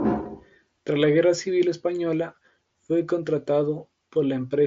Tras la guerra civil española fue contratado por la empresa